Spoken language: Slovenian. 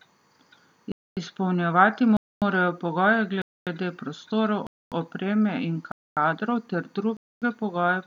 Izpolnjevati morajo pogoje glede prostorov, opreme in kadrov ter druge pogoje